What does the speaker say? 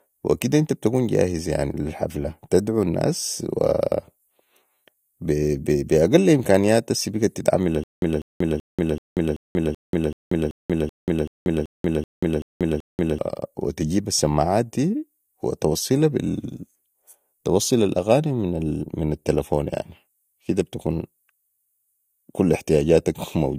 وكده أنت بتكون جاهز لي الحفله تدعو الناس بي اقل امكانيات هسع بقت تتعمل وتجيب السمعات دي وتصل الاغاني من التلفون كده بتكون كل احتياجاتك